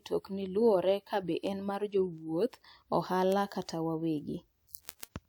mitokni luore ka be en mar jowuoth, ohala kata mar wawegi